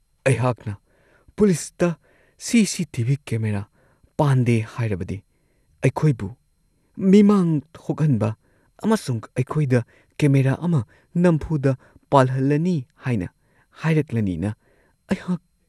ꯑꯩꯍꯥꯛꯅ ꯄꯨꯂꯤꯁꯇ CCTV. Camera ꯄꯥꯟꯗꯦ ꯍꯥꯏꯔꯕꯗꯤ ꯑꯩꯈꯣꯏꯕꯨ ꯃꯤꯃꯥꯡ ꯊꯣꯛꯍꯟꯕ ꯑꯃꯁꯨꯡ ꯑꯩꯈꯣꯏꯗ ꯀꯦꯃꯦꯔꯥ ꯑꯃ ꯅꯝꯐꯨꯗ ꯄꯥꯜꯍꯜꯂꯅꯤ ꯍꯥꯏꯅ ꯍꯥꯏꯔꯛꯂꯅꯤꯅ ꯑꯩꯍꯥꯛ